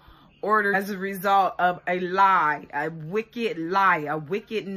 ordered as a result of a lie, a wicked lie, a wicked,